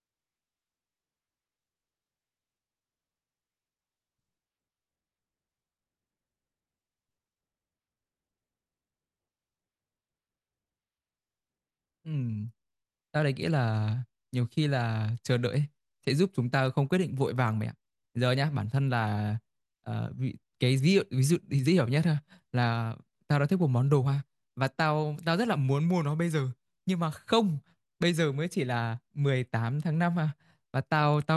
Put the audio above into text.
ừ Tao đấy nghĩ là nhiều khi là chờ đợi ấy, sẽ giúp chúng ta không quyết định vội vàng mẹ. ạ. Giờ nhá, bản thân là ờ, vị, cái ví dụ, ví dụ dễ hiểu nhất ha, là tao đã thích một món đồ hoa và tao tao rất là muốn mua nó bây giờ nhưng mà không, bây giờ mới chỉ là 18 tháng 5 à và tao tao